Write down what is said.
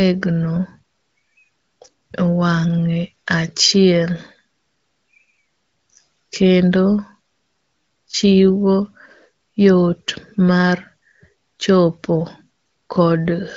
tegno weng'e achiel kendo chiwo yot mar chopo kod